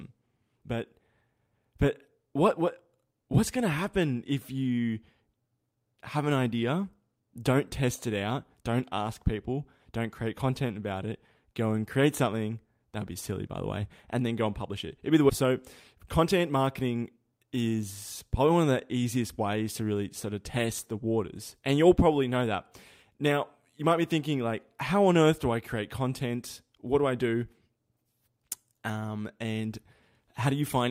But, but what, what, what's going to happen if you have an idea, don't test it out, don't ask people, don't create content about it, go and create something. That would be silly, by the way, and then go and publish it. It'd be the worst So, content marketing is probably one of the easiest ways to really sort of test the waters. And you'll probably know that. Now, you might be thinking, like, how on earth do I create content? What do I do? Um, and how do you find